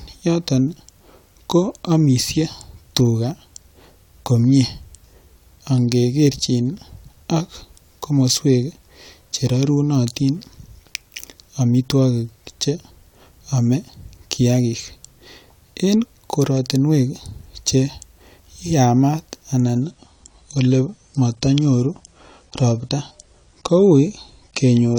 yoton ko omishen tuga komyee angegerchin ak komoswek cherorunotin omitwokik cheome kiyakik eng' korotinwek cheyamat anan ole matanyoru ropta koui kenyor